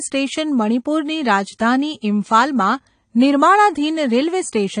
station મણિપુરની રાજધાની ઇમ્ફાલમાં નિર્માણાધીન રેલવે સ્ટેશન